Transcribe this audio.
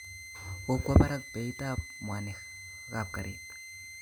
Kokwa barak beit tab mwanik kab garit